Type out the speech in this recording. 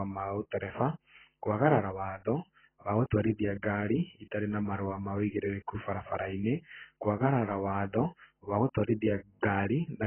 ma ũtereba, kwagarara watho wa gũtwarithia ngari itarĩ na marũa ma ũigĩrĩrĩku barabara-inĩ, kwagarara watho wa gũtwarithia ngari na